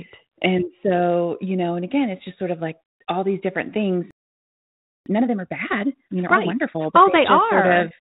And so, you know, and again, it's just sort of like all these different things. None of them are bad. I mean, they're right. all wonderful, but oh, they, they are. sort of